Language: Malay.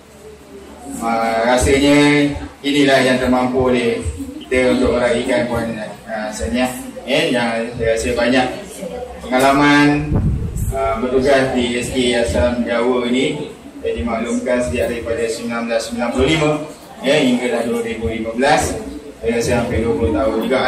uh, rasanya inilah yang termampu oleh kita untuk meraihkan puan uh, eh, Sania eh, yang saya rasa banyak pengalaman uh, bertugas di SK Asam Jawa ini yang dimaklumkan sejak daripada 1995 eh, hingga dah 2015 saya rasa hampir 20 tahun juga